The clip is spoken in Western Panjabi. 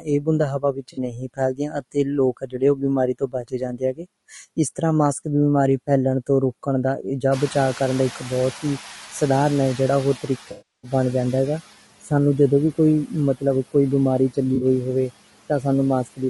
ایہ بندے توں ہوا وچ نہیں پھیلن دیندا تے لوک بیماریاں توں بچ جان دے نیں؛ اس طرح ماسک بیماری دے پھیلاؤ نوں روکدا ہے۔ جد تک معمولی ہے، اوہ طریقہ بن جاوے گا۔ سانوں جاوی وی بیماری ہووے تے سانوں ماسک دی